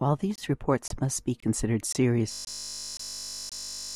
While these reports must be considered seriously,